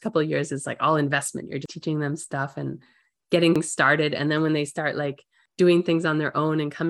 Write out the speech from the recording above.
couple of years is like all investment. You're just teaching them stuff and getting things started. And then when they start like doing things on their own and coming